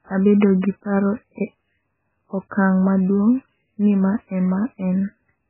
abedo gi paro e okang' maduong' ni ma ema en